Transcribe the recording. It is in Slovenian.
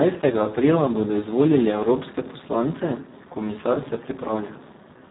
aprila bodo izvolili evropske poslance, komisar se pripravlja.